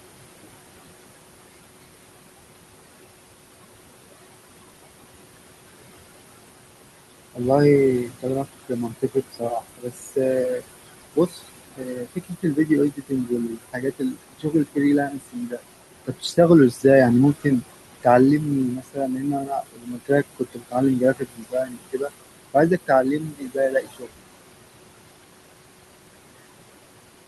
والله كلامك منطقي بصراحة بس بص آه، فكرة الفيديو اديتنج والحاجات ال- شغل الفريلانسنج ده انت بتشتغله ازاي يعني ممكن تعلمني مثلا لان انا زي ما قلت لك كنت بتعلم جرافيك ديزاين وكده فعايزك تعلمني ازاي الاقي شغل